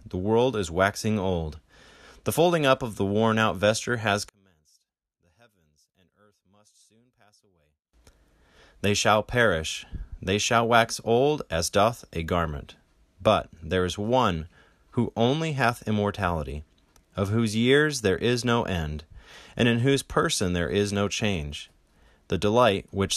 The world is waxing old. The folding up of the worn out vesture has commenced. The heavens and earth must soon pass away. They shall perish. They shall wax old as doth a garment. But there is one who only hath immortality of whose years there is no end, and in whose person there is no change. The delight which